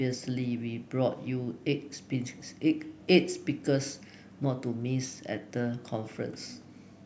obviously we brought you eight speeches eight eight speakers not to miss at the conference